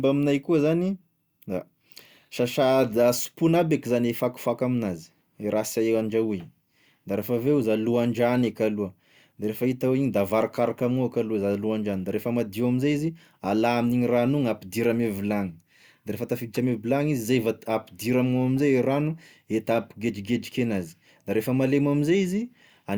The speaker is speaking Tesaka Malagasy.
aminay koa zany, da sasa da simpogny aby eky zany e fakofako amign'azy, e raha sy hay andrahoy, da refa aveo izy alo an-drano eky aloha de refa hita oe igny da avarikarika amignao ka alo an-dragno da refa madio amzay izy da alà amin'igny rano igny ampidira ame vilagny, da refa tafiditra ame vilagny izy zay vao a- ampidira amign'ao amzay e rano he ta hampigetrigetriky an'azy, da refa malemy am'zay izy